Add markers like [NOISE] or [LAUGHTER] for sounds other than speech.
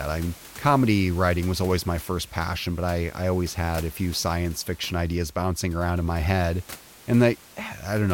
I'm comedy writing was always my first passion, but I, I always had a few science fiction ideas bouncing around in my head. And they, [SIGHS] I don't know